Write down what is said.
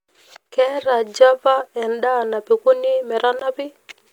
keeta java edaa napikuni metanapi